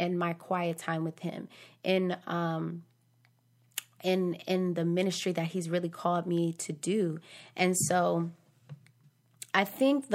in my quiet time with him, in um in in the ministry that he's really called me to do. And so I think